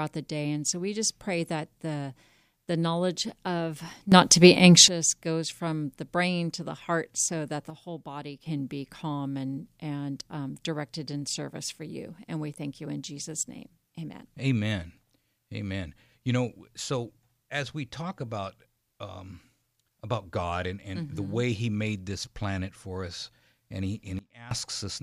the day. And so we just pray that the the knowledge of not to be anxious goes from the brain to the heart so that the whole body can be calm and, and um, directed in service for you. And we thank you in Jesus' name. Amen. Amen. Amen. You know, so as we talk about um, about God and, and mm-hmm. the way He made this planet for us. And he, and he asks us